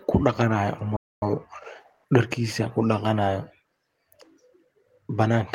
ku dhaqanaya ama dharkisa ku dhaqanaya bananka.